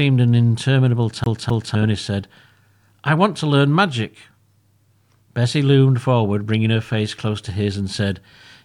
seemed an interminable time, Ernest said, I want to learn magic. Bessie loomed forward, bringing her face close to his, and said,